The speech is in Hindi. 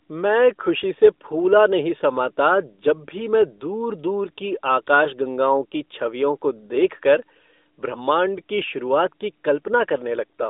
मैं खुशी से फूला नहीं समाता जब भी मैं दूर दूर की आकाशगंगाओं की छवियों को देखकर ब्रह्मांड की शुरुआत की कल्पना करने लगता